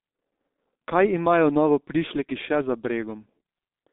Kaj imajo novoprišleki še za bregom?